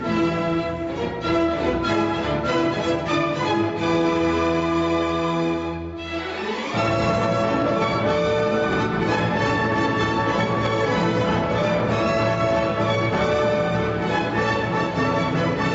감사드립니다.